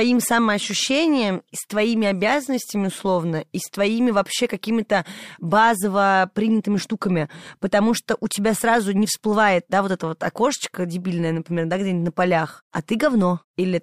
своим самоощущением, и с твоими обязанностями условно, и с твоими вообще какими-то базово принятыми штуками, потому что у тебя сразу не всплывает, да, вот это вот окошечко дебильное, например, да, где-нибудь на полях, а ты говно или